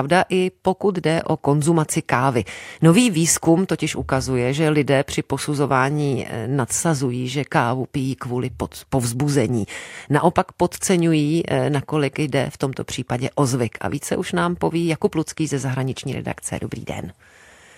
pravda i pokud jde o konzumaci kávy. Nový výzkum totiž ukazuje, že lidé při posuzování eh, nadsazují, že kávu pijí kvůli pod, povzbuzení. Naopak podceňují, eh, nakolik jde v tomto případě o zvyk. A více už nám poví Jakub Lucký ze zahraniční redakce. Dobrý den.